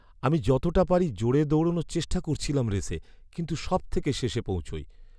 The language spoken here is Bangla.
আমি যতটা পারি জোরে দৌড়ানোর চেষ্টা করেছিলাম রেসে, কিন্তু সবথেকে শেষে পৌঁছাই।